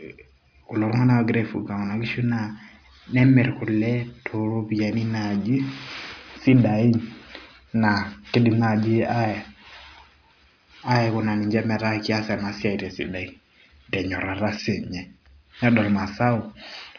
kulo tung; anak oogira aifuga kuna kishu naa nemirr kule tooropiyiani naaji sidain naa kidim naaji aikuna ninche metaa kias ena siai tesidai o tenyorata siininye peedol masao